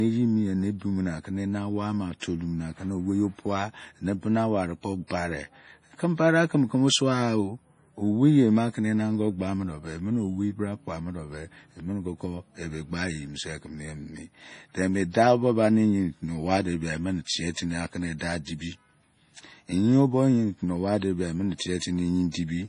everindi ayerin gua timine awoama bominimi mietimi kene tu bo zide bia ekpo bise tubo tohe make tun wari omu mamo kriamoye kezi kpo otolumu fun wari omu yah amo amazing nakene oyi o nei oyitaru o